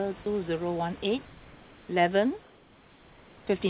two zero one eight eleven fifty